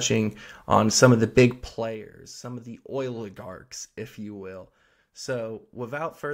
touching on some of the big players, some of the oligarchs, if you will. So, without